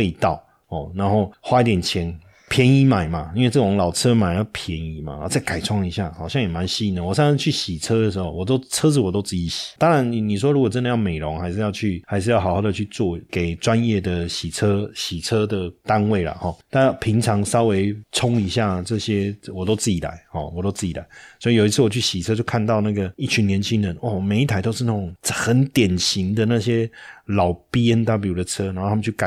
道哦，然后花一点钱。便宜买嘛，因为这种老车买要便宜嘛，然后再改装一下，好像也蛮吸引的。我上次去洗车的时候，我都车子我都自己洗。当然，你你说如果真的要美容，还是要去，还是要好好的去做给专业的洗车洗车的单位了哈。但平常稍微冲一下这些，我都自己来哦，我都自己来。所以有一次我去洗车，就看到那个一群年轻人哦，每一台都是那种很典型的那些老 B N W 的车，然后他们去改